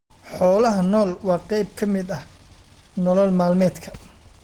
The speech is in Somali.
Xoolaha nool waa qayb ka mid ah nolol maalmeedka.